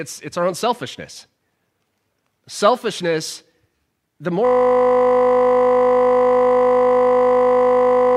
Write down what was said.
it's, it's our own selfishness. Selfishness, the more